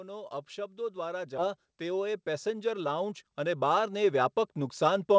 અપશબ્દો દ્વારા તેઓએ passenger lounge અને બારને વ્યાપક નુકસાન